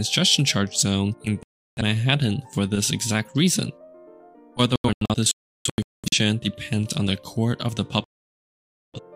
congestion charge zone in Manhattan for this exact reason. Whether or not this will come to fruition depends on the court of the public